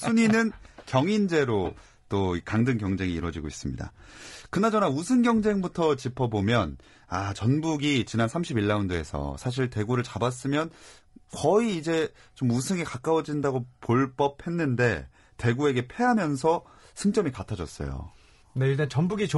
순위는 경인제로 또 강등 경쟁이 이루어지고 있습니다. 그나저나 우승 경쟁부터 짚어보면 아 전북이 지난 31라운드에서 사실 대구를 잡았으면 거의 이제 좀 우승에 가까워진다고 볼 법했는데 대구에게 패하면서 승점이 같아졌어요. 네, 일단 전북이